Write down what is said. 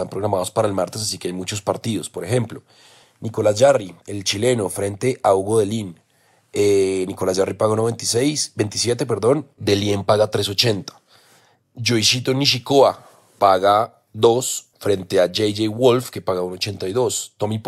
programados para el martes, así que hay muchos partidos, por ejemplo. Nicolás Yarri, el chileno, frente a Hugo Delín. Eh, Nicolás Yarri paga 96, 27, perdón, Delín paga 380. Joichito Nishikoa paga 2 frente a JJ Wolf, que paga 1.82. Tommy